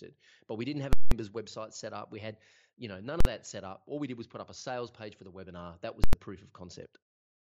but we didn't have members website set up. We had, you know, none that set up. All we did was put up a sales page for the webinar. That was the proof of concept.